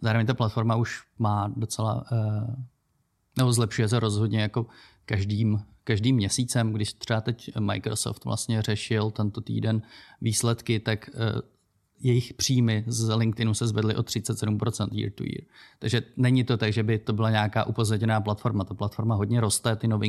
Zároveň ta platforma už má docela, nebo zlepšuje se rozhodně jako každým, každým měsícem. Když třeba teď Microsoft vlastně řešil tento týden výsledky, tak jejich příjmy z LinkedInu se zvedly o 37% year to year. Takže není to tak, že by to byla nějaká upozaděná platforma. Ta platforma hodně roste, ty novinky